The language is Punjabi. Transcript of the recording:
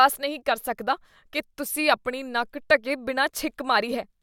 ਨਹੀਂ ਕਰ ਸਕਦਾ ਕੀ ਤੁਸੀਂ ਆਪਣੀ ਨੱਕ ਢੱਕੇ ਬਿਨਾਂ ਛਿੱਕ ਮਾਰੀ ਹੈ।